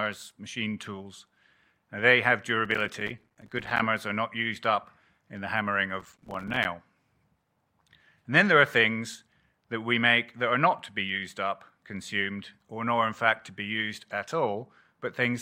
hammers, machine tools. Now, they have durability. Good hammers are not used up in the hammering of one nail. And then there are things that we make that are not to be used up consumed, or nor in fact to be used at all, but things